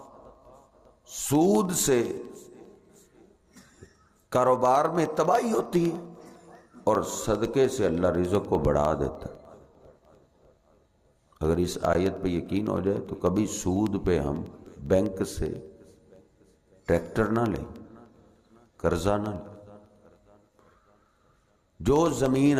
سود سے کاروبار میں تباہی ہوتی ہے اور صدقے سے اللہ رزق کو بڑھا دیتا ہے اگر اس آیت پہ یقین ہو جائے تو کبھی سود پہ ہم بینک سے ٹریکٹر نہ لیں قرضہ نہ لیں جو زمین